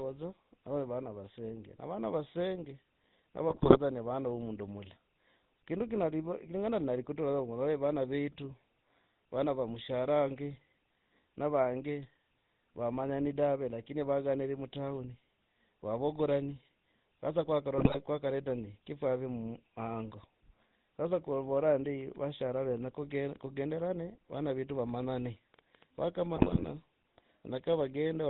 vakodza avo ni van va senge avana va senge ni va vakodza na avana vo mundu mula kindu kinali, lingana linali kuturavo aua vana vetu vana va msharange na vange vamanyi dave lakini vaganire mutown. vavugurani hasa kwakaronya kwakareta nd kugenderane vana vetu vamanyane vakamanyana kanyala